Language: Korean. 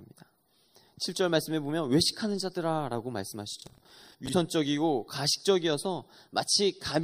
말합니다. 7절 말씀에 보면 외식하는 자들아라고 말씀하시죠. 위선적이고 가식적이어서 마치 가면을